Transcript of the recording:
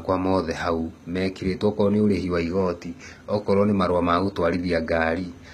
mothe hau mekĩrĩtwo akorwo nĩ ũrĩhi wa igoti, akorwo nĩ marũa ma gũtwarithia ngari